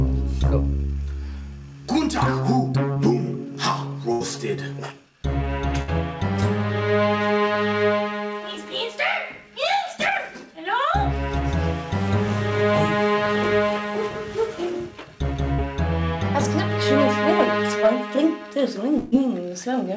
Oh. Gunta who boom ha roasted. Hello? Freund trinkt das Ring wegen des Fernsehens.